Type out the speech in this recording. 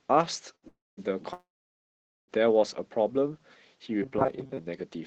asked the control there was a problem he replied in the negative